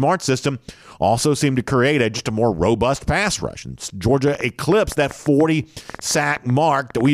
Smart system also seemed to create a, just a more robust pass rush. And Georgia eclipsed that 40 sack mark that we've